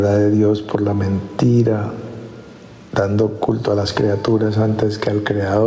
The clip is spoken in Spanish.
de Dios por la mentira, dando culto a las criaturas antes que al Creador.